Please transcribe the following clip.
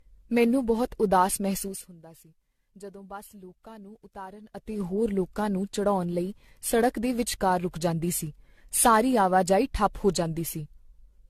ਮੈਨੂੰ ਉਦਾਸ ਮਹਿਸੂਸ ਹੁੰਦਾ ਸੀ ਜਦੋਂ ਬੱਸ ਲੋਕਾਂ ਨੂੰ ਉਤਾਰਨ ਅਤੇ ਹੋਰ ਲੋਕਾਂ ਨੂੰ ਚੜ੍ਹਾਉਣ ਲਈ ਸੜਕ ਦੇ ਵਿਚਕਾਰ ਰੁੱਕ ਜਾਂਦੀ ਸੀ। ਸਾਰੀ ਆਵਾਜਾਈ ਠੱਪ ਹੋ ਜਾਂਦੀ ਸੀ ।